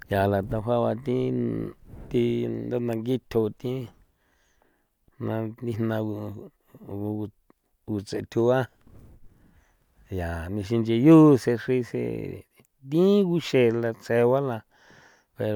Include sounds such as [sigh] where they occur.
yaa la tajua ba thi thi nda nangitho thi jna ni jna gu gu gu gutsethua [noise] yaa nixi nche yu sen xri sen thi nguxe la tsegua la